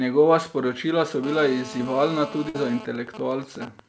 Njegova sporočila so bila izzivalna tudi za intelektualce.